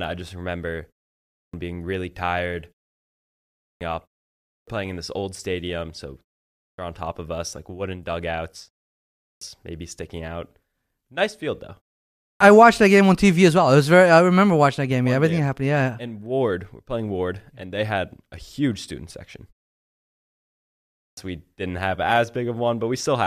I just remember being really tired and up. playing in this old stadium, so are on top of us, like wooden dugouts, nails maybe sticking out. Nice field though. I watched that game on TV as well. It was very. I remember watching that game. Yeah, everything game. happened. Yeah. And Ward, we're playing Ward, and they had a huge student section. we didn't have as big of one, but we still